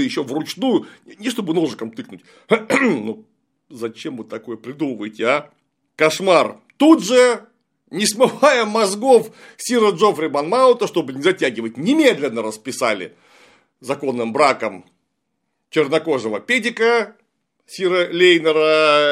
еще вручную, не чтобы ножиком тыкнуть. ну, зачем вы такое придумываете, а? Кошмар. Тут же, не смывая мозгов Сира Джоффри Банмаута, чтобы не затягивать, немедленно расписали законным браком чернокожего педика Сира Лейнера